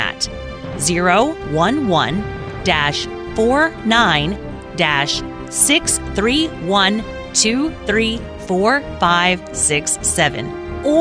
011 49 631 234567